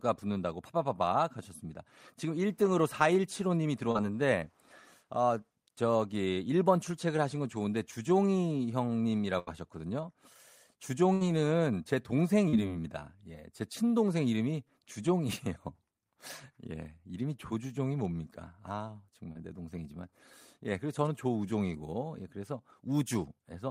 붙는다고 파바바박 하셨습니다. 지금 1등으로 4175님이 들어왔는데 어, 저기 1번 출첵을 하신 건 좋은데 주종이 형님이라고 하셨거든요. 주종이는 제 동생 이름입니다. 예, 제 친동생 이름이 주종이에요. 예, 이름이 조주종이 뭡니까? 아, 정말 내 동생이지만. 예, 그래서 저는 조우종이고, 예, 그래서 우주에서